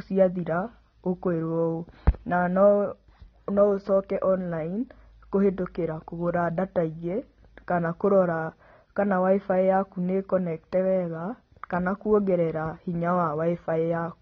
ciathira ũkwĩrwo ũũ na noũcoke online kũhĩtũkĩra kũgũra data ingĩ, kana kũrora kana Wi-Fi yaku ni konekte wega kana kuongerera hinya wa Wi-Fi yaku.